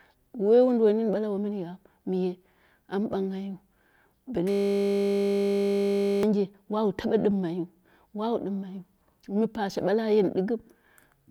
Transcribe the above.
woi wunduwoi nini ɓale woi mɨnyai, mɨye am ɓanghaiyiu bellei ɓanje wawu taɓe ɗɨmyiu wawu ɗɨmmaiyiu, wu pashe ɓala a yeni ɗɨgɨm,